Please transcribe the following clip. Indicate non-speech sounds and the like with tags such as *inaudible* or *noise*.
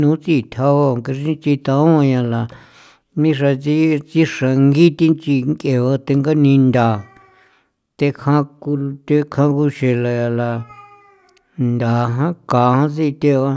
tsjithja ba nchrichitaon ba yala mi xra tsi tsi xran githi ching'ee ba tenga nindaa *noise* thekjan kuxru thekjan ngu xela la *noise* ntha jan kajan sithe ba